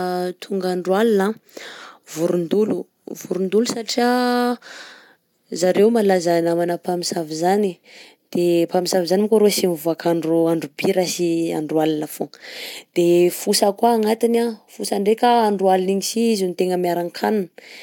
tonga andro alina anh, vorondolo, vorondolo satria zareo malaza namana mpamosavy izany de mpamosavy izany monko arô sy mivoaka andro andro bi raha sy andro alina foagna. _x000D_ De fosa koa agnatiny a, fosa ndraika andro alina igny si izy no tegna miaran-kanina,